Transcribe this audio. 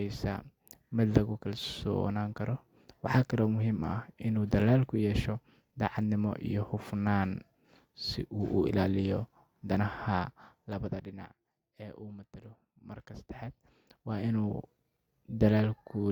dhigeysa mid lagu kalsoonaan karo. Waxaa kale oo muhiim ah in uu dilaalku yeesho daacadnimo iyo hufnaan, si uu u ilaaliyo danaha labada dhinac ee uu matalo. Marka saddexaad, waa in uu dilaalku